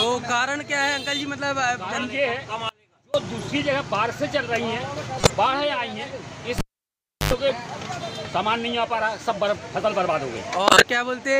तो कारण क्या है अंकल जी मतलब ये है जो दूसरी जगह बाढ़ से चल रही है बाढ़ आई है इस कि सामान नहीं आ पा रहा सब बर, फसल बर्बाद हो गई और क्या बोलते